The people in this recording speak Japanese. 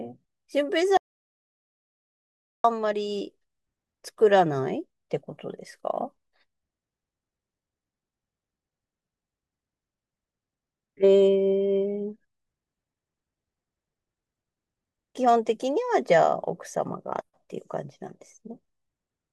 俊平さあんまり作らないってことですかえー、基本的にはじゃあ奥様がっていう感じなんですね。